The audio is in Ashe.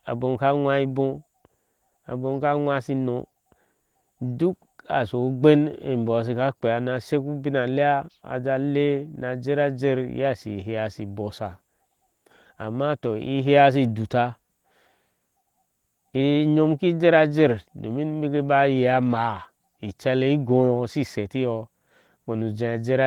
aboŋka ŋwai i boo a boŋ ka ŋwashi inno duk asho ogben e mbo aka shek ubiŋa leea na a lee na jer a jer iye ashi ihééa shi. bosha ama toh hea shi duta inyom ki jer ajer domin baki aba yeya amaá icshele i gonyo ishishetiyo. kpenu ujeh a jer a